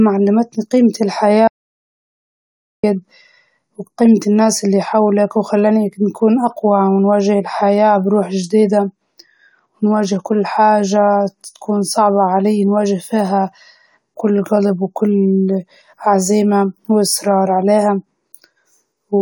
ها حسيت حياتي وأجد، وبدأت نشوف